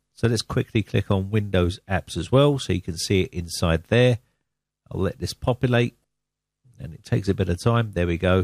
So let's quickly click on Windows apps as well so you can see it inside there. I'll let this populate and it takes a bit of time. There we go.